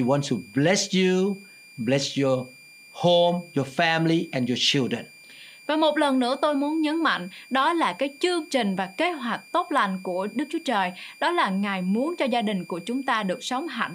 wants to bless you, bless your home, your family and your children. Và một lần nữa tôi muốn nhấn mạnh đó là cái chương trình và kế hoạch tốt lành của Đức Chúa Trời, đó là Ngài muốn cho gia đình của chúng ta được sống hạnh